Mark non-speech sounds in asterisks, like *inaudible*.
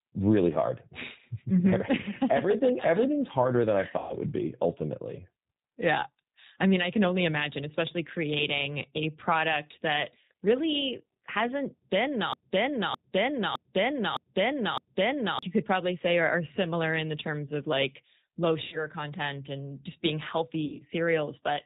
yeah. really hard. *laughs* Mm-hmm. Everything everything's harder than I thought would be ultimately. Yeah. I mean, I can only imagine, especially creating a product that really hasn't been on you could probably say are, are similar in the terms of like low sugar content and just being healthy cereals, but